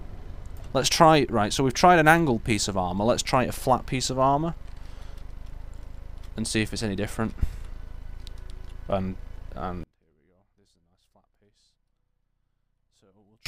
Let's try it. Right, so we've tried an angled piece of armor. Let's try a flat piece of armor. And see if it's any different. And and here we go. This is a nice flat piece. So we'll